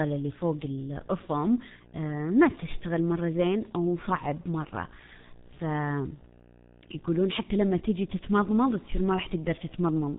اللي فوق الأفم آه ما تشتغل مرة زين أو صعب مرة ف يقولون حتى لما تجي تتمضمض تصير ما راح تقدر تتمضمض